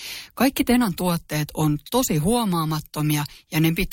Kaikki Tenan tuotteet on tosi huomaamattomia ja ne pitää